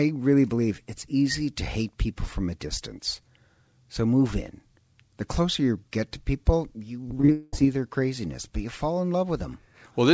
I really believe it's easy to hate people from a distance. So move in the closer you get to people, you really see their craziness, but you fall in love with them. Well,